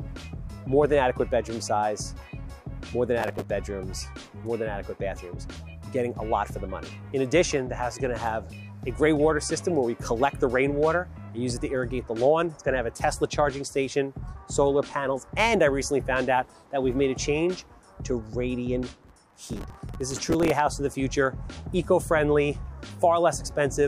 more than adequate bedroom size, more than adequate bedrooms, more than adequate bathrooms, getting a lot for the money. In addition, the house is gonna have a gray water system where we collect the rainwater and use it to irrigate the lawn. It's gonna have a Tesla charging station, solar panels, and I recently found out that we've made a change to radiant heat. This is truly a house of the future, eco-friendly, far less expensive,